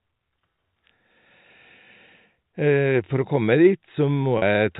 For å komme meg dit så må jeg